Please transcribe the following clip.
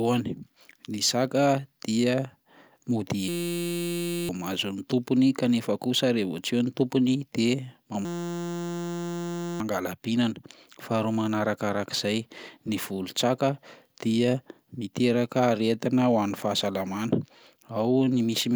ny saka dia mody eo imason'ny tompony kanefa kosa raha vao tsy eo ny tompony de mamoaka mangala-pihinana; faharoa manarakarak'izay, ny volon-tsaka dia miteraka aretina ho an'ny fahasalamana, ao ny misy